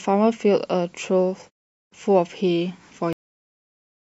farmer filled A trough full of hay for